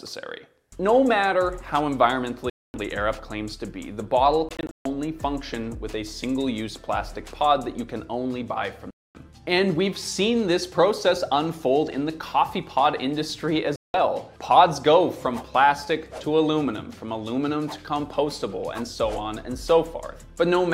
unnecessary. No matter how environmentally friendly AirUp claims to be, the bottle can only function with a single-use plastic pod that you can only buy from them. And we've seen this process unfold in the coffee pod industry as well. Pods go from plastic to aluminum, from aluminum to compostable, and so on and so forth. But no